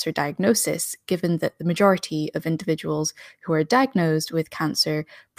diagnosis, given that the majority of individuals who are diagnosed with cancer